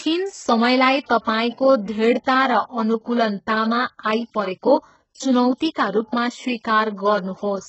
कठिन समयलाई तपाईँको दृढता र अनुकूलनतामा आइपरेको चुनौतीका रूपमा स्वीकार गर्नुहोस्।